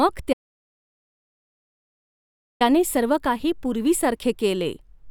मग ज्याने सर्व काही पूर्वीसारखे केले.